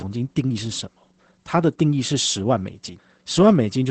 桶金定义是什么？它的定义是十万美金，十万美金就是